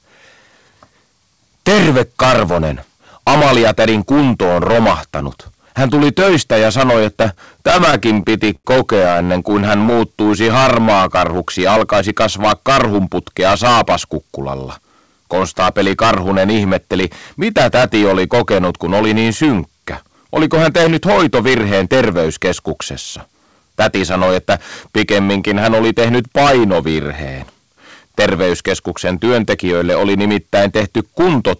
Terve Karvonen! Amalia-tädin kunto on romahtanut. Hän tuli töistä ja sanoi, että tämäkin piti kokea ennen kuin hän muuttuisi harmaakarhuksi ja alkaisi kasvaa karhunputkea saapaskukkulalla. Konstaapeli Karhunen ihmetteli, mitä täti oli kokenut, kun oli niin synkkä. Oliko hän tehnyt hoitovirheen terveyskeskuksessa? Täti sanoi, että pikemminkin hän oli tehnyt painovirheen. Terveyskeskuksen työntekijöille oli nimittäin tehty